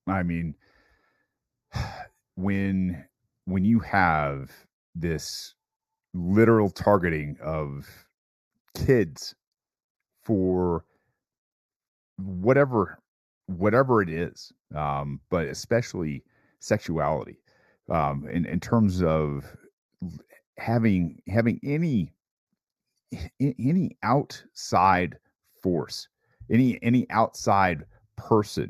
I mean, when when you have this literal targeting of kids for whatever whatever it is um, but especially sexuality. Um, in, in terms of having having any any outside force, any any outside person